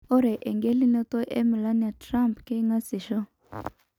'Ore engelunoto e Melania Trump keingaseisho.